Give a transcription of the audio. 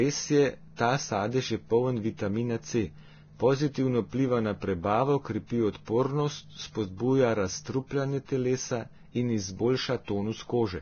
Res je, ta sadež je poln vitamina C, pozitivno vpliva na prebavo, krepi odpornost, spodbuja razstrupljanje telesa in izboljša tonus kože.